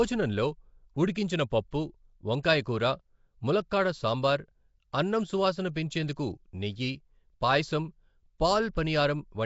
భోజనంలో ఉడికించిన పప్పు, వంకాయ కూర, ములక్కాడ సాంబార్, అన్నం సువాసన పెంచేందుకు నెయ్యి, పాయసం, పాల్ పనియారం